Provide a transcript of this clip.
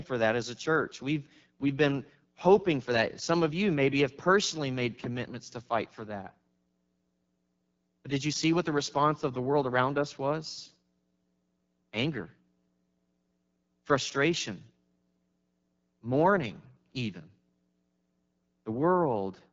for that as a church. We've, we've been hoping for that. Some of you maybe have personally made commitments to fight for that. But did you see what the response of the world around us was? Anger, frustration, mourning, even. The world